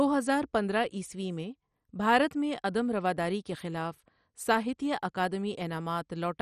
ہزار پندرہ عیسوی میں بھارت میں عدم رواداری کے خلاف ساہتیہ اکادمی انعامات لوٹانے